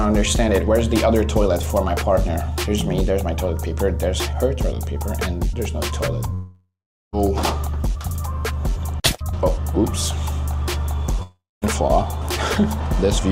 understand it. Where's the other toilet for my partner? Here's me, there's my toilet paper, there's her toilet paper, and there's no toilet, So, oh, oops flaw. this view